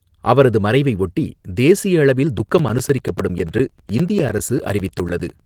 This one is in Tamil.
அவரது மறைவை ஒட்டி தேசிய அளவில் துக்கம் அனுசரிக்கப்படும் என்று இந்திய அரசு அறிவித்துள்ளது.